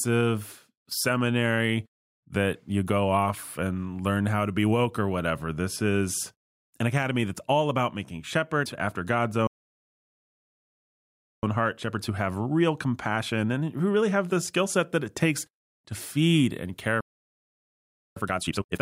expensive seminary that you go off and learn how to be woke or whatever. This is an academy that's all about making shepherds after God's own heart, shepherds who have real compassion and who really have the skill set that it takes to feed and care for God's sheep. So if